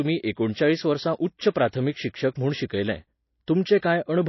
तुमी एकुणचाळीस वर्सां उच्च प्राथमीक शिक्षक म्हूण शिकयलें. तुमचे कांय अणभव